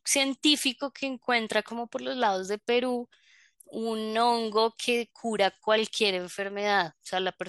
científico que encuentra como por los lados de Perú un hongo que cura cualquier enfermedad. O sea, la